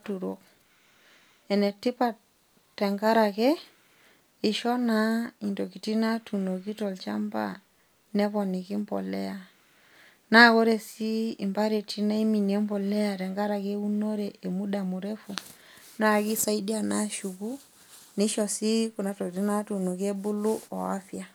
tolaturok enetipat tenkaraki isho na ntokitin natuunoki tolchamba neponiki mbolea na ore si mbaliti naiminie embolea tenkaraki eunore na kisaidia na ashuku nishi si kunatokitin ebuku o afya